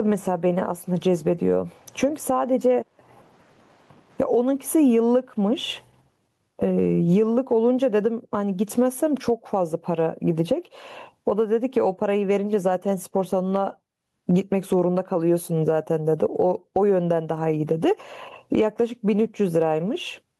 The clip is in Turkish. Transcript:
mesela beni aslında cezbediyor. Çünkü sadece ya onunkisi yıllıkmış. Ee, yıllık olunca dedim hani gitmezsem çok fazla para gidecek. O da dedi ki o parayı verince zaten spor salonuna gitmek zorunda kalıyorsun zaten dedi. O, o yönden daha iyi dedi. Yaklaşık 1300 liraymış